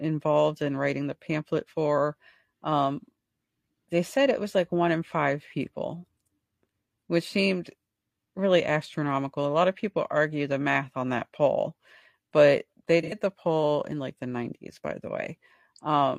involved in writing the pamphlet for. Um, they said it was like one in five people, which seemed really astronomical. A lot of people argue the math on that poll, but they did the poll in like the 90s, by the way. Um,